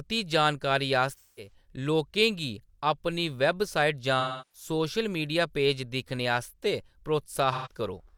मती जानकारी आस्तै लोकें गी अपनी वैबसाइट जां सोशल मीडिया पेज दिक्खने आस्तै प्रोत्साहत करो।